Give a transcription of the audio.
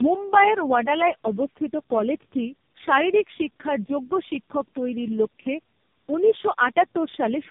মুম্বাইয়ের ওয়াডালায় অবস্থিত কলেজটি শারীরিক শিক্ষার যোগ্য শিক্ষক তৈরির লক্ষ্যে ঊনিশশো আঠাত্তর সালে